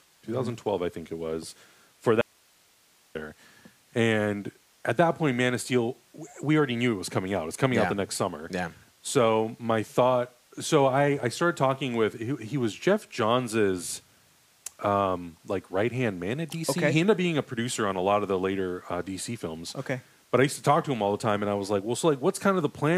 2012 mm-hmm. I think it was. For there, and at that point, Man of Steel, we already knew it was coming out. It's coming out the next summer. Yeah. So my thought. So I, I started talking with he, he was Geoff Johns's um, like right hand man at DC. Okay. He ended up being a producer on a lot of the later uh, DC films. Okay. But I used to talk to him all the time, and I was like, "Well, so like, what's kind of the plan